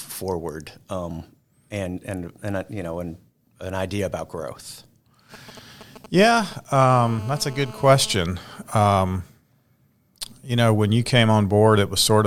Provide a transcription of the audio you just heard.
forward um, and and and uh, you know and an idea about growth yeah um, that's a good question um, you know when you came on board it was sort